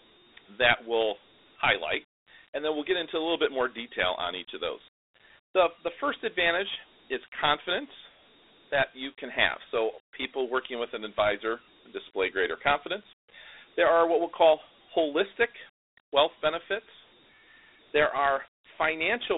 that we'll highlight, and then we'll get into a little bit more detail on each of those. The, the first advantage is confidence that you can have. So, people working with an advisor display greater confidence. There are what we'll call holistic wealth benefits. There are financial